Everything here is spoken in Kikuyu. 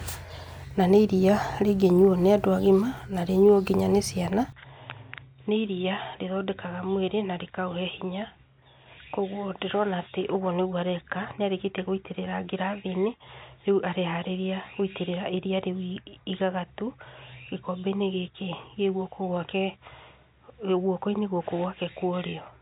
na nĩ iriia rĩngĩnyuo nĩ andũ agima, na rĩnyuo nginya nĩ ciana. Nĩ iriia rĩthondeka mwĩrĩ na rĩkaũhe hinya. Koguo ndĩrona atĩ ũguo nĩguo areka, nĩ arĩkĩtie gũitĩrĩra ngirathi-inĩ, rĩu areharĩria gũitĩrĩra iriia rĩu igagatu gĩkombe-inĩ gĩkĩ gĩ guoko-inĩ gũkũ gwake kwa ũrĩo.